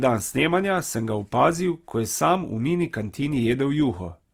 dan snemanja sem ga opazil, ko je sam v mini kantini jedel juho.